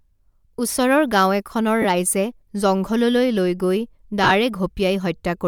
ওচৰৰ গাঁও এখনৰ ৰাইজে জংঘললৈ লৈ গৈ দাৰে ঘপিয়াই হত্যা